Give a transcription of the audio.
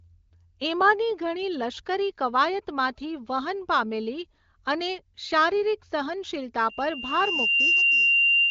એમાંની ઘણી લશ્કરી કવાયતમાંથી વહન પામેલી અને શારીરિક સહનશીલતા પર ભાર મૂકતી હતી.